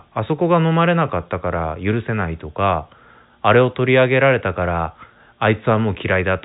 あそこが飲まれなかったから許せないとかあれを取り上げられたからあいつはもう嫌いだと